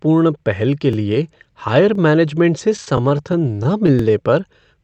पहल के लिए हायर मैनेजमेंट से समर्थन न मिलने पर